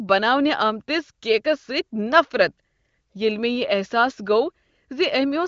بناونہٕ آمتس کیکس سۭتۍ نفرت ییٚلہ مےٚ یہ احساس گوٚو ز أمۍ اوس